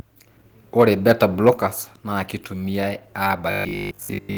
Ore Beta blockers na kitumiae abakie CPVT.